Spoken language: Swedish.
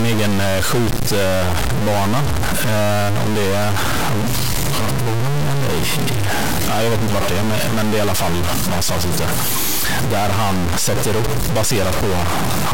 en egen eh, skjutbana. Eh, om det är... Han, bor han i LA? Ja, jag vet inte vart det är, men, men det är i alla fall någonstans ute. Där han sätter upp baserat på